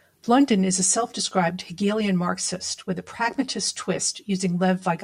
Blunden is a self-described Hegelian Marxist with a 'pragmatist twist' using Lev